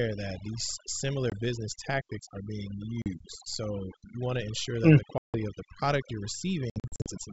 that these similar business tactics are being used. So, you want to ensure that mm. the quality of the product you're receiving, since it's